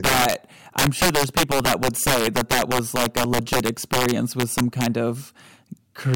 but I'm sure there's people that would say that that was like a legit experience with some kind of